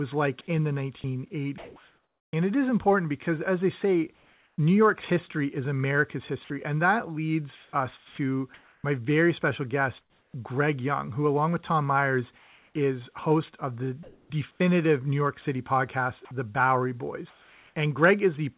was like in the 1980s and it is important because as they say new york's history is america's history and that leads us to my very special guest greg young who along with tom meyers is host of the definitive New York City podcast, The Bowery Boys. And Greg is the